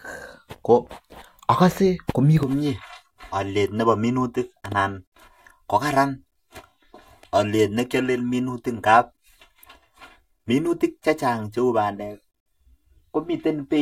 kararan ako minutik cheuu bandek komii beit